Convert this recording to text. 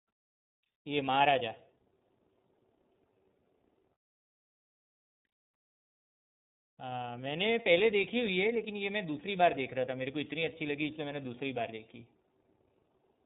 ये महाराजा अ, मैंने पहले देखी हुई है लेकिन ये मैं दूसरी बार देख रहा था मेरे को इतनी अच्छी लगी इसलिए मैंने दूसरी बार देखी